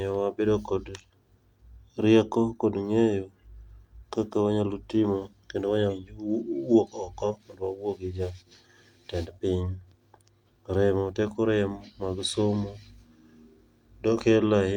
wa bedo kod rieko kod ng'eyo kaka wanyalo timo, kendo wanyalo wuok oko mondo wa wuo gi jotend piny. Remo teko rem mag somo yo kelo